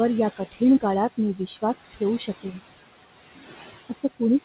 या कठीण काळात मी विश्वास ठेवू शकेन असं कुणीच